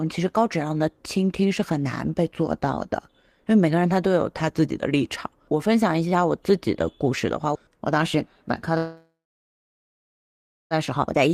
其实高质量的倾听是很难被做到的，因为每个人他都有他自己的立场。我分享一下我自己的故事的话，我当时本科的时候，我在医